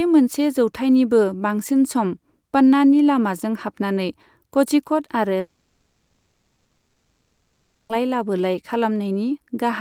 मोनसे जौथायनिबो बांसिन सम प'न्नानि लामाजों हाबनानै क'झिक'ड आरो लांलाय लाबोलाय खालामनायनि गाहाय